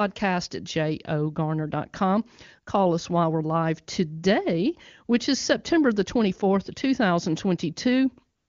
podcast at jogarner.com. Call us while we're live today, which is September the 24th, 2022.